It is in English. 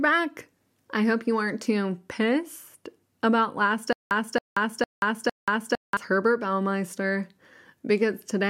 back. I hope you aren't too pissed about last Herbert Baumeister because